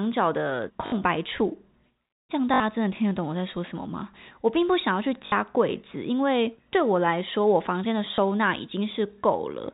角的空白处，这样大家真的听得懂我在说什么吗？我并不想要去加柜子，因为对我来说，我房间的收纳已经是够了，